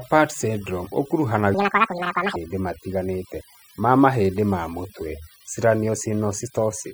Apert syndrome ũkuruhanagio na kwaga kũgimara kwa mahĩndĩ matiganĩte ma mahĩndĩ ma mũtwe (craniosynostosis).